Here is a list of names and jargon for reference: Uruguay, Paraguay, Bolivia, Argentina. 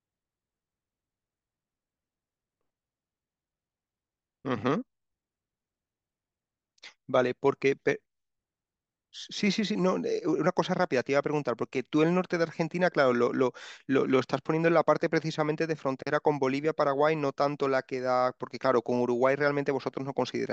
ujú. Vale, porque... pe- Sí, sí, sí, no, eh, una cosa rápida, te iba a preguntar, porque tú el norte de Argentina, claro, lo, lo, lo, lo estás poniendo en la parte precisamente de frontera con Bolivia, Paraguay, no tanto la que da, porque claro, con Uruguay realmente vosotros no consideráis